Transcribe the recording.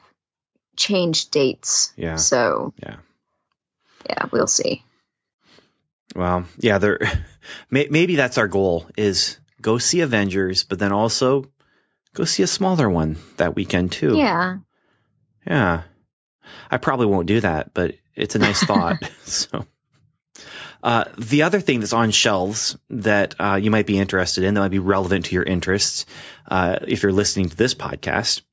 changed dates yeah so yeah yeah we'll see well yeah there may, maybe that's our goal is go see avengers but then also go see a smaller one that weekend too yeah yeah i probably won't do that but it's a nice thought so uh, the other thing that's on shelves that uh, you might be interested in that might be relevant to your interests, uh, if you're listening to this podcast,